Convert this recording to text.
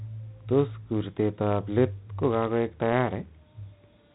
Tos, kurtetab let kokaek tayari